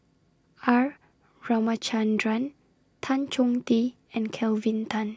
R Ramachandran Tan Chong Tee and Kelvin Tan